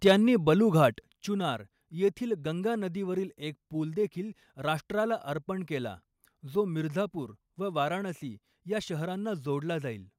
त्यांनी बलूघाट, चुनार येथील गंगा नदीवरील एक पूल देखील राष्ट्राला अर्पण केला जो मिर्झापूर व वाराणसी या शहरांना जोडला जाईल.